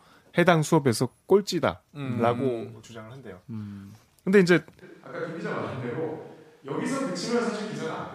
해당 수업에서 꼴찌다라고 음. 음. 주장을 한대요. 음. 근데 이제 아까 김 기자 말한 대로 여기서 그치면 사실 기사가 안